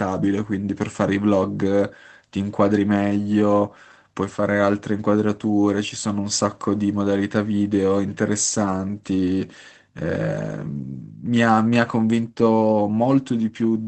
ribaltabile, quindi per fare i vlog eh, ti inquadri meglio, puoi fare altre inquadrature, ci sono un sacco di modalità video interessanti. Eh, mi ha, mi ha convinto molto di più